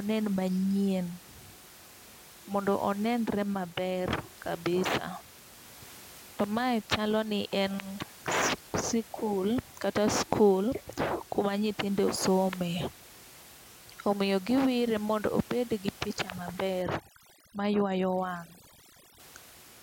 onen manyien. Mondo onenre maber kabisa. To mae chalo ni en sikul kata skul kuma nyithindo some. Omiyo giwire mondo obed gi picha maber ma ywayo wang'.